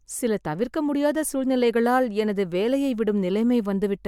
சில தவிர்க்க முடியாத சூழ்நிலைகளால் எனது வேலையை விடும் நிலைமை வந்துவிட்டது.